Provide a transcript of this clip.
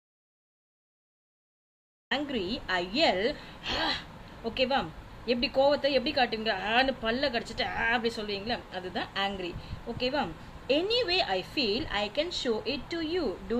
இருக்கும்போது hungry I yell ஓகேவா எப்படி கோவத்தை எப்படி காட்டுவீங்க ஆன்னு பல்ல கடிச்சிட்டு அப்படி சொல்லுவீங்களா அதுதான் ஆங்க்ரி ஓகேவா any way I feel I can show it to you two